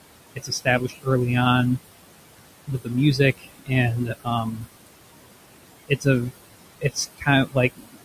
It's established early on with the music and um it's a it's kind of like